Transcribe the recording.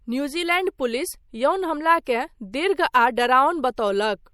New Zealand police यौन हमलाकेँ दीर्घ आ डराओन बतौलक।